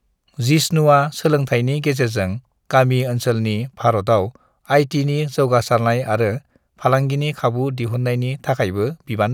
जिष्णुआ सोलोंथायनि गेजेरजों गामि ओनसोलनि भारतआव आइ.टि. नि जौगासारनाय आरो फालांगिनि खाबु दिहुन्नायनि थाखायबो बिबान